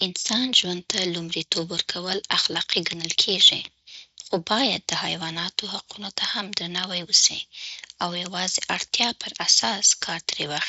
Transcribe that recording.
انسان ژوند ته لومړیتوب ورکول اخلاقي ګڼل کېږي، خو باید د حیواناتو حقونو ته هم درناوی وسي او یوازې اړتیا پر اساس کار ترې